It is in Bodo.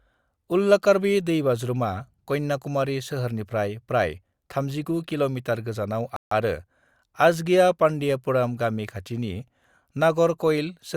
उल्लाकार्वी दैबाज्रुमा कन्याकुमारी सोहोरनिफ्राय प्राय 39 किमी गोजानाव आरो अजगियापांडियापुरम गामि खाथिनि नागरकइल